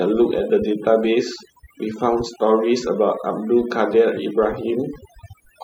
A Look At The Database We found stories about Abdul Kadir Ibrahim